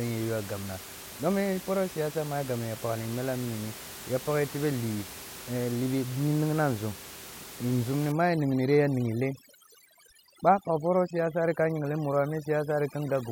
yen ya ya’ah gabna dome poroh siyasa mu a gabni paghni mela minini ya paghe tebe libi, eh libi yiri nighna nȝum, nȝumri mu ya nighri ya nighyi len, ɓah pagh poroh siyasari ka mur muro a mi siyasari kin gab ghi